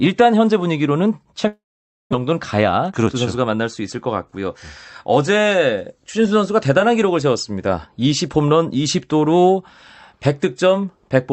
일단 현재 분위기로는 챔피언십 정도는 가야 그렇죠. 두 선수가 만날 수 있을 것 같고요. 어제 추신수 선수가 대단한 기록을 세웠습니다. 20홈런, 20도루, 100득점,